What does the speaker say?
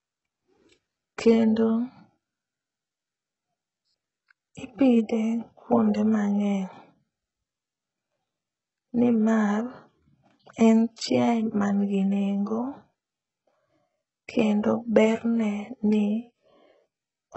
kendo ipidhe kuonde mang'eny ni mar en chiae mangi nengo kendo berne ni